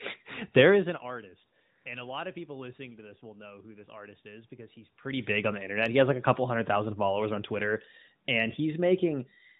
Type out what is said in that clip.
there is an artist, and a lot of people listening to this will know who this artist is because he's pretty big on the internet. He has like a couple hundred thousand followers on Twitter, and he's making